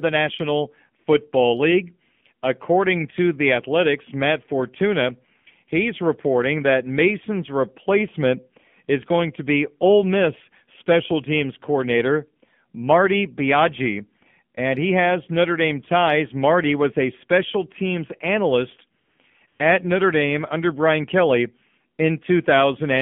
the National Football League. According to The Athletic's, Matt Fortuna, he's reporting that Mason's replacement is going to be Ole Miss special teams coordinator Marty Biagi, and he has Notre Dame ties. Marty was a special teams analyst at Notre Dame under Brian Kelly in 2016.